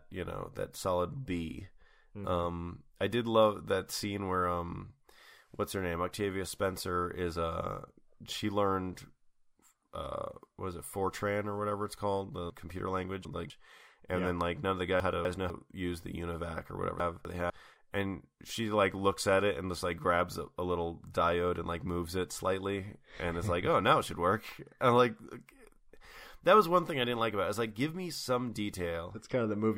you know, that solid B. Mm-hmm. Um, I did love that scene where um, what's her name? Octavia Spencer is uh she learned uh was it Fortran or whatever it's called, the like computer language. And yeah. then like none of the guys know how to use the Univac or whatever they have. And she like looks at it and just like grabs a, a little diode and like moves it slightly and it's like, Oh now it should work. And like that was one thing I didn't like about it. It's like give me some detail. It's kind of the movie